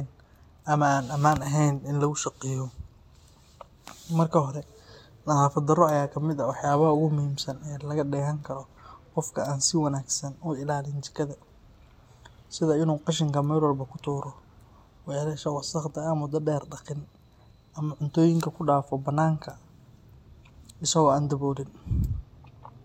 ama aan ammaan ahayn in lagu shaqeeyo. Marka hore, nadaafad darro ayaa kamid ah waxyaabaha ugu muhiimsan ee laga dheehan karo qofka aan si wanaagsan u ilaalin jikada, sida in uu qashinka meel walba ku tuuro, weelasha wasakhda ah muddo dheer dhaqin, ama cuntooyinka ku dhaafo bannaanka isagoo aan daboolin.